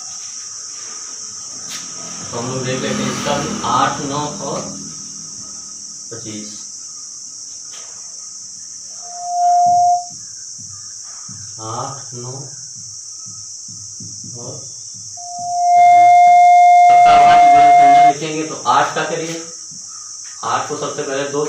तो हम लोग देख लेते हैं इसका आठ नौ और पच्चीस आठ नौ और पच्चीस सबका भाज्य गुणन खंडन लिखेंगे तो आठ का करिए आठ को सबसे पहले दो